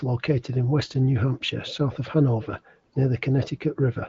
located in western New Hampshire, south of Hanover, near the Connecticut River.